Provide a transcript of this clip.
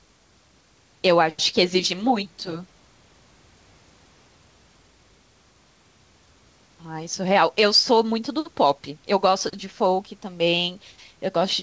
Eu acho que exige muito. Ai, surreal. Eu sou muito do pop. Eu gosto de folk também. Eu gosto